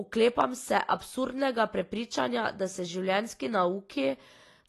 Oklepam se absurdnega prepričanja, da se življenjski nauki